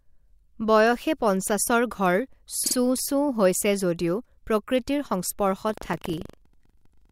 বয়সে পঞ্চাশৰ ঘৰ চোও চোও হৈছে যদিও প্ৰকৃতিৰ সংস্পৰ্শত থাকি